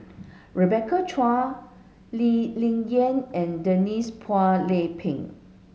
Rebecca Chua Lee Ling Yen and Denise Phua Lay Peng